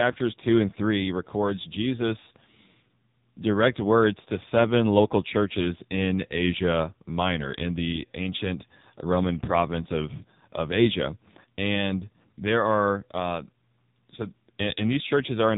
chapters two and three records Jesus' direct words to seven local churches in Asia Minor, in the ancient Roman province of of Asia, and there are uh, so and, and, these churches are in